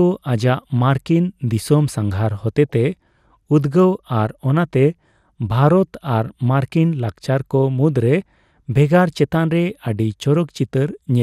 ᱟᱡᱟᱜ ᱢᱟᱨᱠᱤᱱ ᱫᱤᱥᱟᱹᱢ ᱥᱟᱜᱷᱟᱨ ᱦᱚᱛᱮ ᱛᱮᱭ ᱩᱫᱜᱟᱹᱣ ᱟᱨ ᱚᱱᱟᱛᱮ ᱵᱷᱟᱨᱛ ᱟᱨ ᱢᱟᱨᱠᱤᱱ ᱞᱟᱠᱪᱟᱨ ᱠᱚ ᱢᱩᱫᱨᱮ ᱵᱷᱮᱜᱟᱨ ᱪᱮᱛᱟᱱ ᱨᱮ ᱟᱹᱰᱤ ᱪᱚᱨᱚᱠ ᱪᱤᱛᱟᱹᱨ